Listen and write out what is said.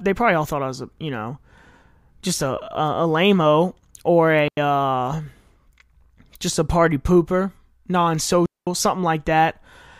they probably all thought I was, a, you know, just a a, a lameo or a uh, just a party pooper, non-social, something like that.